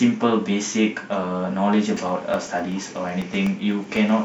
simple basic uh knowledge about studies or anything you cannot